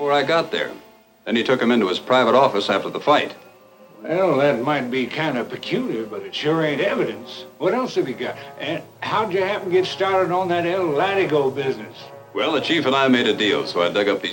I got there. Then he took him into his private office after the fight. Well, that might be kind of peculiar, but it sure ain't evidence. What else have you got? And how'd you happen to get started on that El Latigo business? Well, the chief and I made a deal, so I dug up these